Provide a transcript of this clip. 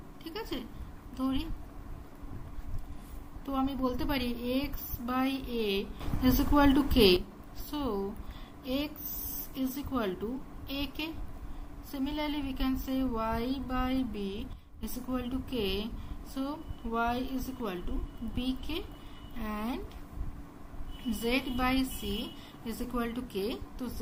ঠিক আছে ধরি তো আমি বলতে পারি x by a equal to k so x is equal to a k similarly we can say y by b is equal to k so y is equal to bk and z by c is equal to k तो